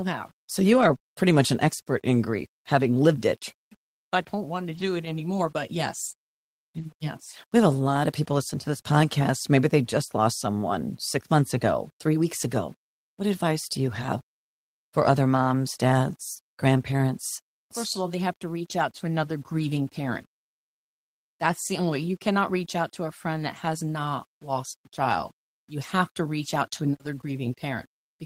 how. So you are pretty much an expert in grief, having lived it. I don't want to do it anymore, but yes. Mm. Yes. We have a lot of people listen to this podcast. Maybe they just lost someone six months ago, three weeks ago. What advice do you have for other moms, dads, grandparents? First of all, they have to reach out to another grieving parent. That's the only You cannot reach out to a friend that has not lost a child. You have to reach out to another grieving parent